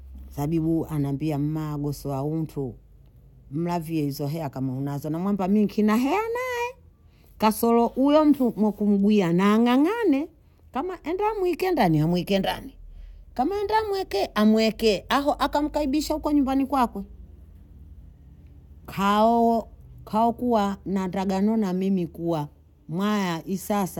zabibu anambia mma agosowa u mtu, mlavyee hizo heya kama unazo, namwambia mi nkina heya naye kasoro huyo mtu mwemkumgwiya na ang'ang'ane kama enda amweke ndani, amweke ndani, kama enda amwekee, amwekee, aho akamkaribisha huko nyumbani kwako, haoo hawakuwa nandagano na mimi kuwa mwaya hi sasa